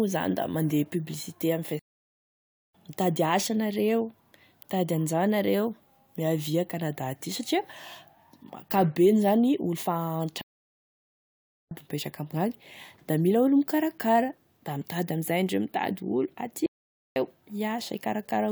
zany da mandeha ame publicité ame Facebook mitady asa anareo mitady an'izao anareo miavia à Canada aty satria ankapobeany zany olo fa antitrantitry aby e mipetraky amignagny da mila olo mikarakara, da mitady amiizay indreo mitady olo aty hiasa, hikarakara